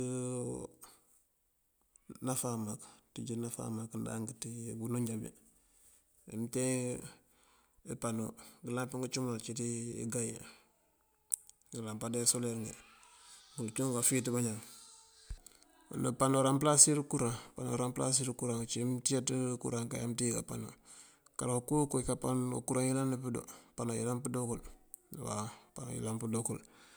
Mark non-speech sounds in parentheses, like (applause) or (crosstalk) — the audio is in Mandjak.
ináfá mak, aţíj nufá mak ndank ţí baloŋ jábí. Mëntee ipano ngëlamp ngëcumal cíţ dí igá iyí, ngëlampader soler ngí (noise) ngun cíwun koofíiţ bañaan. Ipano rampëlas kuraŋ. Ipano rampëlas kuraŋ. Uncí mënţíj kuraŋ kay mënţíj kapano karonko onko kuraŋ ayëlan pëndo pano ayëlan pëndo wul waw, pano ayëlan pëndo kul.